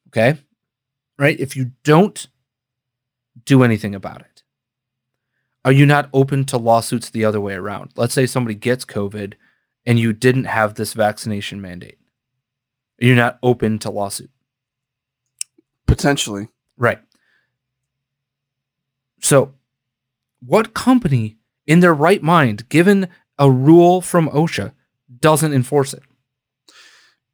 okay? Right? If you don't do anything about it, are you not open to lawsuits the other way around? Let's say somebody gets COVID and you didn't have this vaccination mandate. Are you not open to lawsuit? Potentially. Right. So, what company in their right mind, given a rule from OSHA, doesn't enforce it.